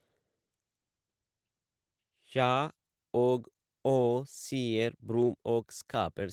"Tja" og "Åh!", sier Brumm og skaper